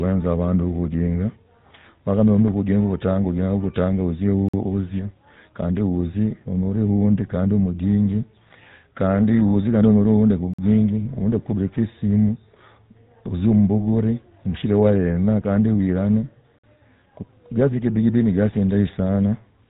abandu bo kuginga wakonyala mundu wo kuginga otangu, kie nogutaga otzie wozia kandi uzi onyole oundi kandi amuginge, kandi otzia wozia kandi onyoli ound okuginge ound, akukubiliko esimo otzie omumbugure oshiri wa yinja kandi wurane gasi ye kibigabiga ne egasi indahi sana